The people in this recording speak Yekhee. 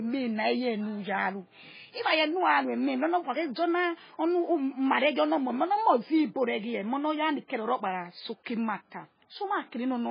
eme na iyenuraru irayenu rarue mena onor mo ukhakhezona onu uma reghie oni omo meh omo ozibo regiemehoni oya nizikero or̠, rokparasoke̠ emata ma̠ kerenornorya